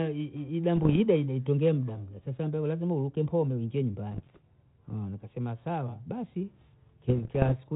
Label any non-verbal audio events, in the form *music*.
Idahi *hesitation* idambwi ida ida itenge mbwambe, sasa ndo lazima uluke mpombe uingie nyumbani, naona nkasema sawa basi, kei ikawa